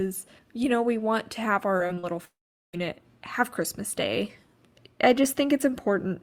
because, you know, we want to have our own little unit have Christmas day. I just think it's important